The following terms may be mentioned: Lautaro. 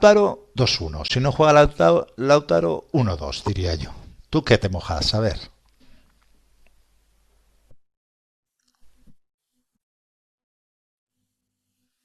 Lautaro, dos uno Si no juega Lautaro, Lautaro 1-2, diría yo. ¿Tú qué te mojas? A ver,